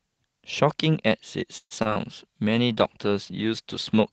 shocking as it sounds many doctors used to smoke